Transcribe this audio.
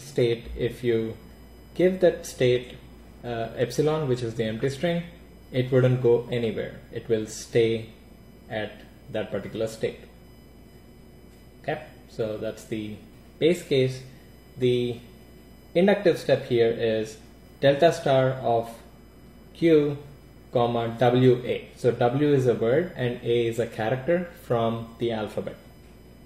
state if you give that state uh, epsilon which is the empty string it wouldn't go anywhere. It will stay at that particular state. Okay, so that's the base case. The inductive step here is delta star of q comma wa. So w is a word and a is a character from the alphabet.